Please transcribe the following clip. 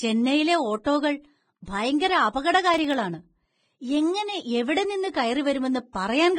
ചെന്നൈയിലെ ഓട്ടോകള്‍ ഭയങ്കര അപകടകാരികളാണ്, എങ്ങനെ എവിടെ നിന്ന് കയറിവരുമെന്ന് പറയാന്‍